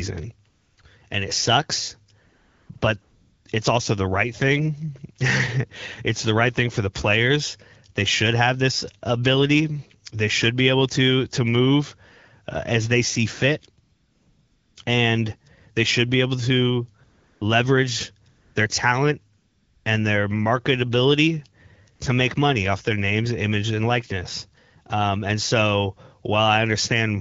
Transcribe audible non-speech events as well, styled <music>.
season. And it sucks, but it's also the right thing. <laughs> it's the right thing for the players. They should have this ability. They should be able to to move uh, as they see fit and they should be able to leverage their talent and their marketability to make money off their names, image, and likeness. Um, and so, while I understand